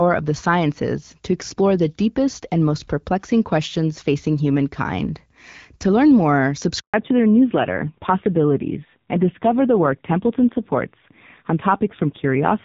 of the sciences to explore the deepest and most perplexing questions facing humankind. To learn more, subscribe to their newsletter, Possibilities, and discover the work Templeton supports on topics from curiosity